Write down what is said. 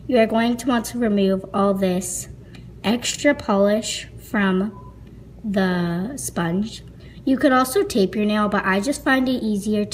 you are going to want to remove all this extra polish from the sponge. You could also tape your nail, but I just find it easier